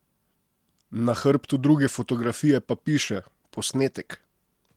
Na hrbtu druge fotografije pa piše: "Posnetek.